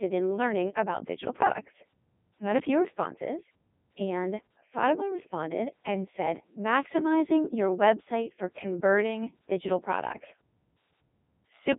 in learning about digital products? I got a few responses, and Fatima responded and said, Maximizing your website for converting digital products. Super